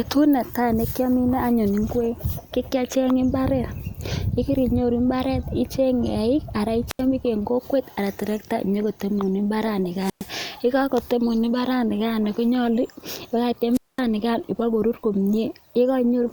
Betut ne tai ne kiomine anyun ngwek, ko ki acheng mbaret. Ye keinyoro mbaret, iicheng eik anan icheng bik en kokwet anan terekta inyokotemun mbaraigano. Ye kagotemun mbaranikano konyolu, ibakakte mbaranikan ibokorur komye. Ye kagorur